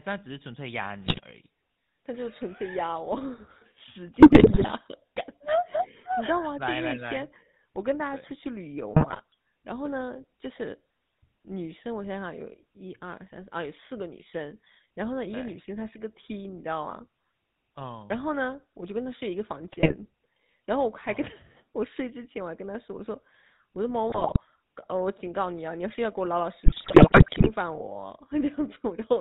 真的只是纯粹压你而已。他就纯粹压我，使劲的压，你知道吗？就那天我跟大家出去旅游嘛，然后呢，就是女生，我想想有一二三四啊，有四个女生，然后呢，一个女生她是个 T，你知道吗？哦，然后呢，我就跟她睡一个房间，然后我还跟她，我睡之前我还跟她说，我说，我说某某，呃，我警告你啊，你要睡觉给我老老实实睡啊，不要侵犯我这样子，然后我